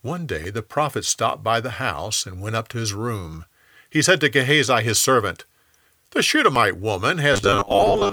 One day the prophet stopped by the house and went up to his room. He said to Gehazi his servant, The Shunammite woman has done all of